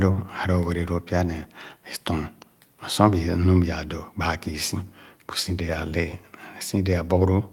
a'lõõ, alõ o were lõõ pya ne͂e͂, bi tɔɔn. Mmeh sor bi, nu bi'a dõõ gbaa kiisi bu si de͂e͂ a'lee, busi de͂e͂ a'bɔlõõ,